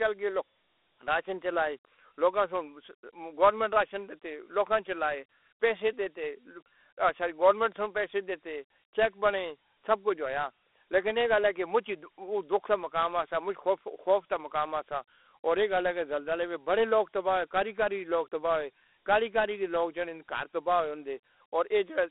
چل کے لو۔ راشن چلائے۔ لوگوں سے گورنمنٹ راشن دےتے، لوکھنڈ چڑھائے۔ پیسے دے دے۔ گورنمنٹ سے پیسے دے دے۔ چیک بنے۔ سب کچھ ہویا۔ لیکن یے کہلا کہ اُجی دکھ کا مقام۔ اصل میں مجھ خوف خوف کا مقام۔ اور ایک آلا کے جلدیالے میں بڑے لوگ تو گاری گاری، لوگ تو گاری گاری دی۔ لوگ جنیں گھر تو پاؤ جندے اور اے جا۔